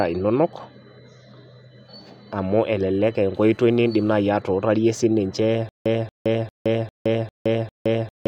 inonok, amu elelek aa enkoitoi niidim atuutarie sininche